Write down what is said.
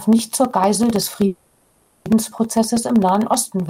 nicht zur Geisel des Friedensprozesses im Nahen Osten werden.